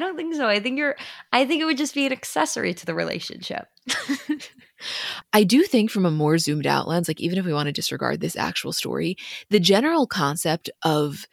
don't think so. I think you're I think it would just be an accessory to the relationship. I do think from a more zoomed out lens, like even if we want to disregard this actual story, the general concept of